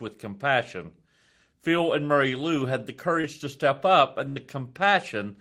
with compassion. Phil and Mary Lou had the courage to step up and the compassion